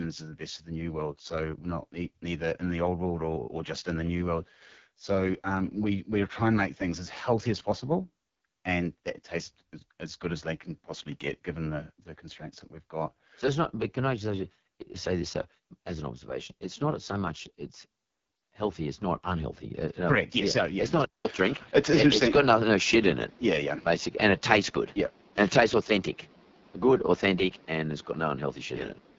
as the best of the new world. So we're not ne- neither in the old world or, or just in the new world. So um, we we try and make things as healthy as possible, and that taste as, as, good as they can possibly get given the the constraints that we've got. So it's not. But can I just say this uh, as an observation? It's not so much. It's healthy. It's not unhealthy. Uh, uh, Correct. Yeah, yeah. So, yeah. It's not a health drink. It's, it's, it's got no, no shit in it. Yeah, yeah. Basic, and it tastes good. Yeah, and it tastes authentic, good, authentic, and it's got no unhealthy shit yeah. in it.